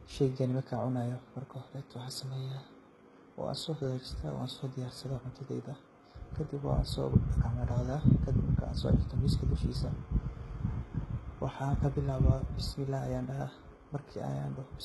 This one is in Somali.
Sheygan marka cunayo marka hore waxan sameya wn sodagajista oo wan so diyarsada sheyga an kucanayo kadib wan so gacmo daqda kadib waxa kabilawa bismillah ayan daha marka